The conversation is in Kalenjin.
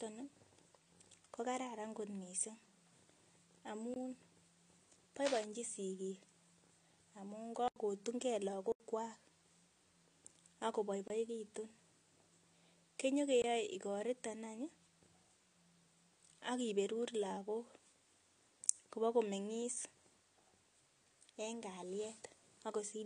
kokararan kot miissing amun boiboenjin sigik amun kakotungee lagokwak akoboiboekitu kinyokeyoe igoriton any akiberur lagok kobo komeng'is en kalyet akosich